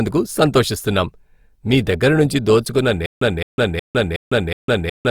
ఉన్నందుకు సంతోషిస్తున్నాం. మీ దగ్గర నుంచి దోచుకున్న